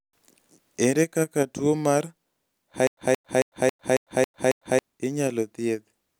ere kaka tuwo mar inyalo thiedh?